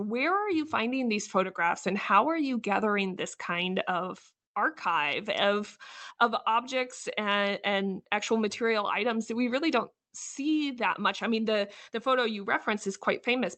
Where are you finding these photographs, and how are you gathering this kind of archive of of objects and, and actual material items that we really don't see that much. I mean, the the photo you reference is quite famous,